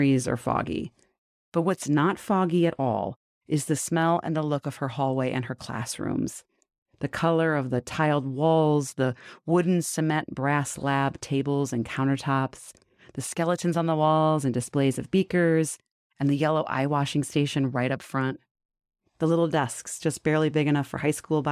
are foggy. But what's not foggy at all is the smell and the look of her hallway and her classrooms. The color of the tiled walls, the wooden cement brass lab tables and countertops, the skeletons on the walls and displays of beakers, and the yellow eye washing station right up front. The little desks, just barely big enough for high school